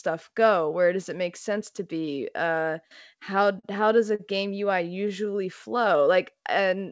stuff go? Where does it make sense to be? Uh, how how does a game UI usually flow? Like and